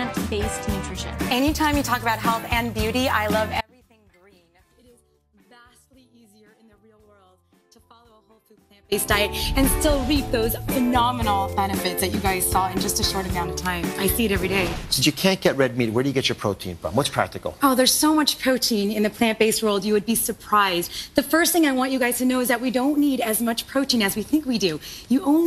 based nutrition. Anytime you talk about health and beauty, I love based diet and still reap those phenomenal benefits that you guys saw in just a short amount of time. I see it every day. Since you can't get red meat, where do you get your protein from? What's practical? Oh, there's so much protein in the plant based world, you would be surprised. The first thing I want you guys to know is that we don't need as much protein as we think we do. You only